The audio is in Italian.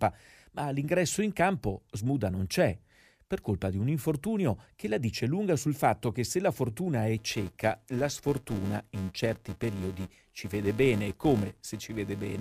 ma all'ingresso in campo Smuda non c'è per colpa di un infortunio che la dice lunga sul fatto che se la fortuna è cieca, la sfortuna in certi periodi ci vede bene e come se ci vede bene.